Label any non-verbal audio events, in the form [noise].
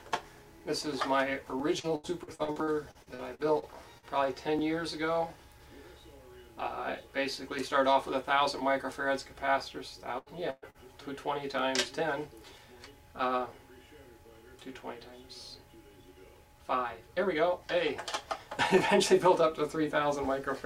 This is my original Super Thumper that I built probably 10 years ago. Uh, basically started off with a thousand microfarads capacitors, thousand, yeah, 220 times 10, uh, 220 times 5. There we go. Hey, [laughs] eventually built up to 3,000 microfarads.